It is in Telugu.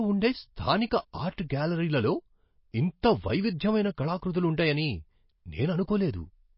ఉండే స్థానిక ఆర్ట్ గ్యాలరీలలో ఇంత వైవిధ్యమైన కళాకృతలు ఉంటాయని నేను అనుకోలేదు.